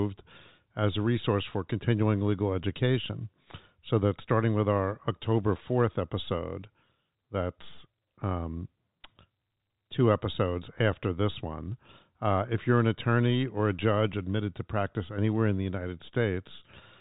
as a resource for continuing legal education. So that starting with our October 4th episode, that's um, two episodes after this one. Uh, if you're an attorney or a judge admitted to practice anywhere in the United States,